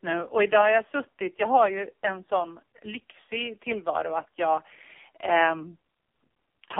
nu. Och idag har jag suttit, jag har ju en sån lyxig tillvaro att jag eh,